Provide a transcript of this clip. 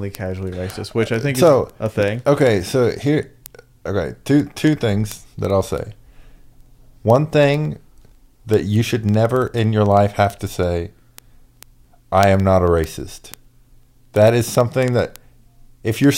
casually racist, which I think so, is a thing. Okay, so here, okay, two two things that I'll say. One thing that you should never in your life have to say, "I am not a racist." That is something that, if you're